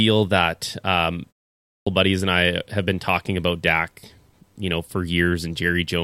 deal that um, a couple buddies and I have been talking about Dak, you know, for years and Jerry